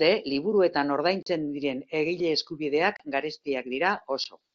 liburuetan ordaintzen diren egile eskubideak garestiak dira oso.